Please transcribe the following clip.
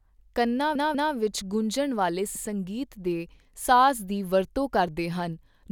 ਕੰਨਾਂ ਵਿਚ ਗੁੰਜਣ ਵਾਲੇ ਸੰਗੀਤ ਦੇ ਸਾਜ਼ ਦੀ ਵਕਤੋਂ ਕਰਦੇ ਹਨ